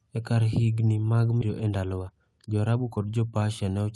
E kar higini mag 700 E Ndalowa, Jo-Arabu kod Jo-Persia ne